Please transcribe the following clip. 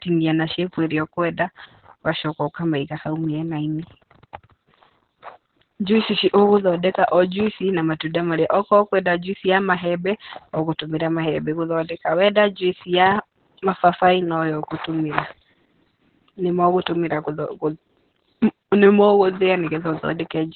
ũgatinia na shape ĩrĩa ũkwenda, ũgacoka ũkamaiga hau mĩena-inĩ, njuici ici ũgũthondeka o njuici na matunda marĩa, okorwo ũkwenda njuici ya mahembe, ũgũtũmĩra mahembe gũthondeka, wenda njuici ya mababaĩ, noyo ũgũtũmĩra, nĩmo ũgũtũmĩra gũtho nĩmo ũgũthĩa nĩguo ũthondeke